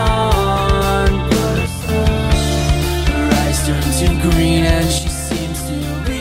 one Her eyes turn to green, and she seems to.